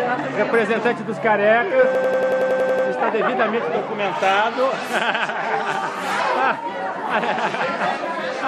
Representante dos carecas, está devidamente documentado.